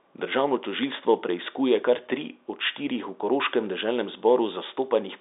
Državno tožilstvo preiskuje kar tri od štirih v koroškem deželnem zboru zastopanih